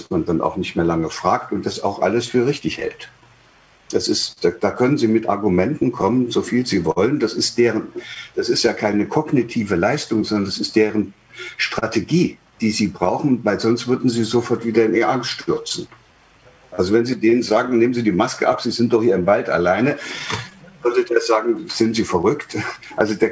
man dann auch nicht mehr lange fragt und das auch alles für richtig hält. Das ist, da, da können Sie mit Argumenten kommen, so viel Sie wollen. Das ist deren, das ist ja keine kognitive Leistung, sondern das ist deren Strategie, die Sie brauchen, weil sonst würden Sie sofort wieder in Ihr Angst stürzen. Also wenn Sie denen sagen, nehmen Sie die Maske ab, Sie sind doch hier im Wald alleine, würde der sagen, sind Sie verrückt? Also der